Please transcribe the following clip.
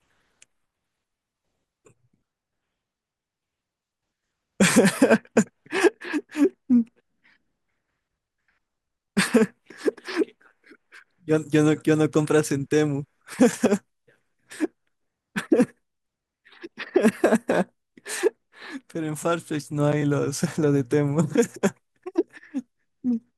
Yo, yo no, yo no compras en Temu, pero en Farfetch no hay los, lo de Temu.